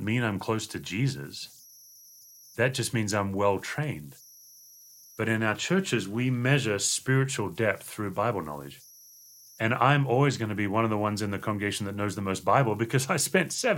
mean I'm close to Jesus. That just means I'm well trained. But in our churches, we measure spiritual depth through Bible knowledge. And I'm always going to be one of the ones in the congregation that knows the most Bible because I spent seven